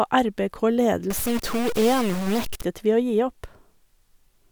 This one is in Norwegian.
RBK ledelsen 2-1, nektet vi å gi opp.